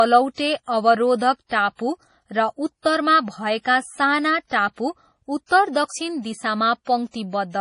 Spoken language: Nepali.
बलौटे अवरोधक टापु र उत्तरमा भएका साना टापु उत्तर दक्षिण दिशामा पङ्क्तिबद्ध